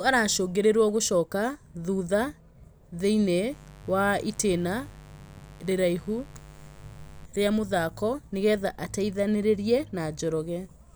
aracũngĩ rĩ irio gũcoka thutha thĩ iniĩ wa ĩ tĩ na iraihu rĩ a mũthako nĩ getha ateithanĩ rĩ rie na Njoroge.